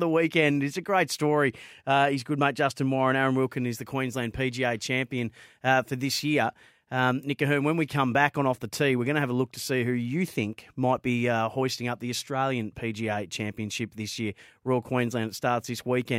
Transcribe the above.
the weekend. It's a great story. Uh, he's good mate Justin Moore and Aaron Wilkin is the Queensland PGA champion uh, for this year. Um, Nick O'Hern, when we come back on Off the Tee, we're going to have a look to see who you think might be uh, hoisting up the Australian PGA Championship this year. Royal Queensland starts this weekend.